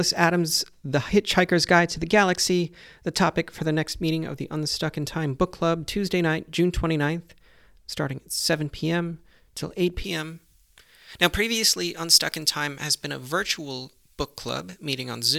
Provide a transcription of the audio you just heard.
Adams' The Hitchhiker's Guide to the Galaxy, the topic for the next meeting of the Unstuck in Time Book Club, Tuesday night, June 29th, starting at 7 p.m. till 8 p.m. Now, previously, Unstuck in Time has been a virtual book club meeting on